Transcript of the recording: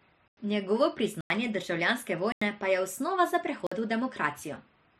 Njegovo priznanje državljanske vojne pa je osnova za prehod v demokracijo.